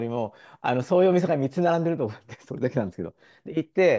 にも、あの、そういうお店が3つ並んでると思って、それだけなんですけど。で、行って、